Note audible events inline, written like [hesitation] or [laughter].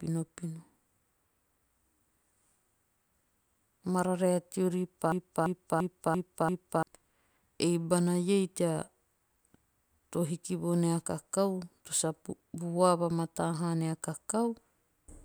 pinopino. o mararae teori pa Ei bana iei tea [hesitation] to hiki vo nia kakao. a